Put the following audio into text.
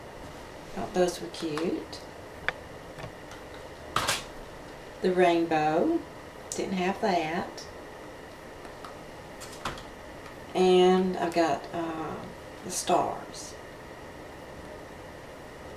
Thought those were cute. The rainbow. Didn't have that. And I've got uh, the stars